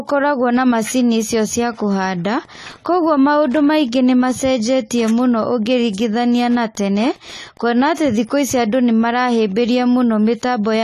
nĩgũkoragwo na macini icio cia kũhanda. Koguo maũndũ maingĩ nĩ macenjetie mũno ũngĩringithania na tene, kuona atĩ thikũ ici andũ nĩ marahĩmbĩria mũno mĩtambo